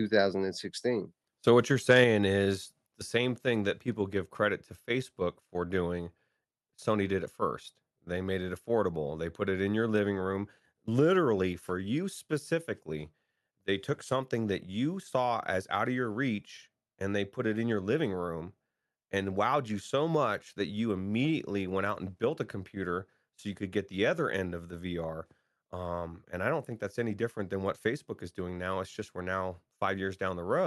2016 so what you're saying is the same thing that people give credit to facebook for doing sony did it first they made it affordable they put it in your living room literally for you specifically they took something that you saw as out of your reach and they put it in your living room and wowed you so much that you immediately went out and built a computer so you could get the other end of the VR. Um, and I don't think that's any different than what Facebook is doing now. It's just we're now five years down the